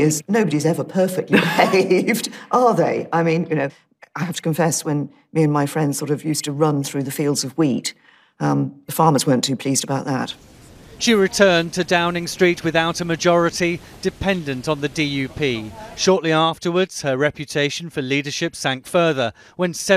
when... is. Nobody's ever perfectly behaved, are they? I mean, you know, I have to confess, when me and my friends sort of used to run through the fields of wheat, um, the farmers weren't too pleased about that. She returned to Downing Street without a majority, dependent on the DUP. Shortly afterwards, her reputation for leadership sank further when